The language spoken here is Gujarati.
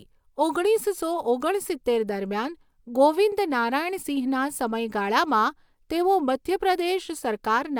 ઓગણીસસો ઓગણસિત્તેર દરમિયાન ગોવિંદ નારાયણ સિંહના સમયગાળામાં તેઓ મધ્ય પ્રદેશ સરકારના